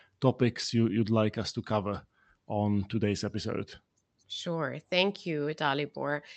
topics you, you'd like us to cover on today's episode? Sure. Thank you, Dalibor.